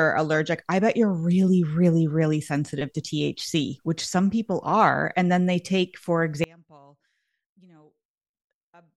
you're allergic. I bet you're really, really, really sensitive to THC, which some people are. And then they take, for example,